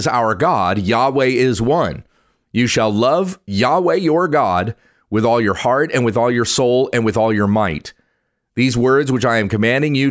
our God, Yahweh is one. You shall love Yahweh your God with all your heart and with all your soul and with all your might. These words which I am commanding you